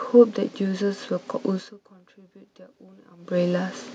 hope that users will also contribute their own umbrellas